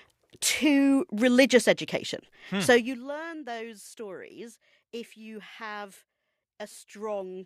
to religious education. Hmm. So you learn those stories if you have a strong